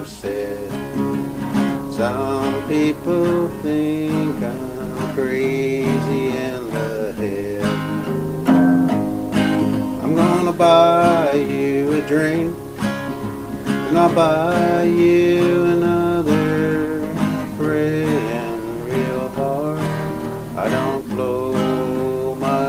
said, some people think I'm crazy in the head. I'm gonna buy you a drink, and I'll buy you